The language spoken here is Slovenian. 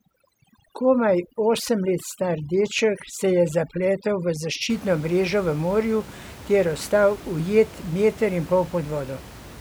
Komaj osem let star deček se je zapletel v zaščitno mrežo v morju ter ostal ujet meter in pol pod vodo.